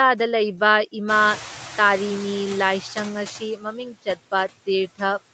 ꯖꯤꯂꯥꯗ ꯂꯩꯕ ꯏꯃꯥ ꯇꯥꯔꯤꯅꯤ ꯂꯥꯏꯁꯪ ꯑꯁꯤ ꯃꯃꯤꯡ ꯆꯠꯄ ꯇꯤꯔꯊ